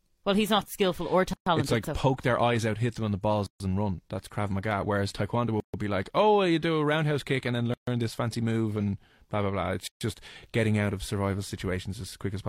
Well, he's not skillful or talented. it's like so. poke their eyes out, hit them on the balls, and run. That's Krav Maga. Whereas Taekwondo will be like, oh, you do a roundhouse kick and then learn this fancy move and blah blah blah. It's just getting out of survival situations as quick as